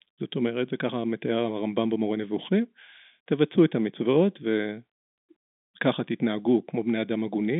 זאת אומרת זה ככה מתאר הרמב"ם במורה נבוכים תבצעו את המצוות וככה תתנהגו כמו בני אדם הגונים